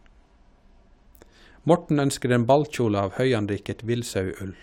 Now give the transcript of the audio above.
Morten ønsker en ballkjole av høyanriket villsauull.